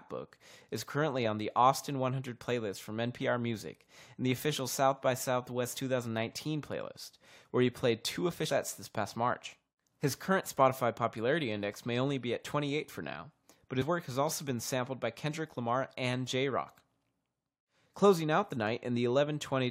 Book, is currently on the Austin 100 playlist from NPR Music and the official South by Southwest 2019 playlist, where he played two official sets this past March. His current Spotify popularity index may only be at 28 for now, but work has also been sampled by Kendrick Lamar and Jay Rock. Closing out the night in the 1120